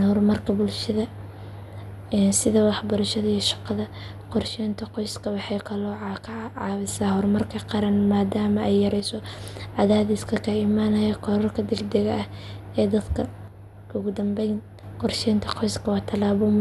horumarka bulshada sida waxbarashada iyo shaqada. Qorsheynta qoyska waxay kaloo caawisaa horumarka qaran maadaama ay yarayso cadaadiska ka imaanaya kororka degdegga ah ee dadka. Ugu dambayn qorsheynta qoyska waa talaabo